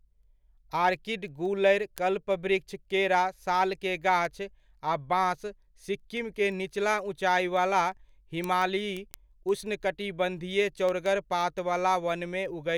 orchid, गूलरि, कल्पवृक्ष, केरा, साल के गाछ आ बाँस सिक्किम के निचला उँचाइवला हिमालयी उष्णकटिबन्धीय चौड़गर पातवला वनमे उगैत